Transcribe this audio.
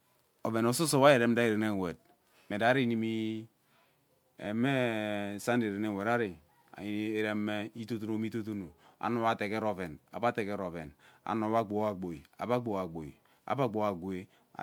oven ususo we ari nni rem rai rene nwet mme ramem sani rene nwet ari ari ireme idodoneme idodono ano we adesere oven ebe adegere oven ebe adeger eoven ano we agbo agbo ebe agbo me ebe agbo agwee